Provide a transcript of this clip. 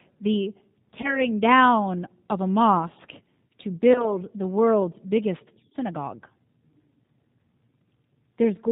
the tearing down of a mosque to build the world's biggest synagogue, there's